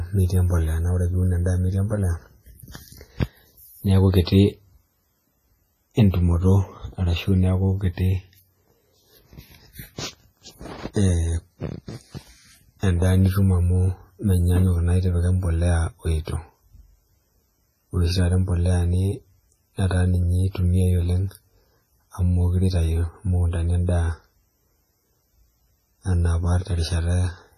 metii embolea naa ore piun endaa ino metii embolea naa ore piun endaa ino metii embolea niaku kiti entumoto ashu niaku kiti endaa nitum amu menyanyuk naa itipika embolea weitu Ore oshi taata embolea netaa ninye eitumiai oleng' amu mukure itayu imukundani en'daa enopa terishata